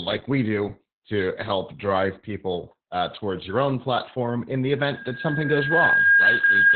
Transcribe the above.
like we do to help drive people uh, towards your own platform in the event that something goes wrong. Right? We've